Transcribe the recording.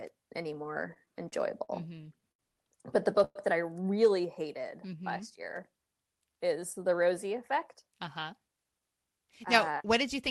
it any more enjoyable. Mm-hmm. But the book that I really hated mm-hmm. last year is The Rosie Effect. Uh-huh. Now, uh, what did you think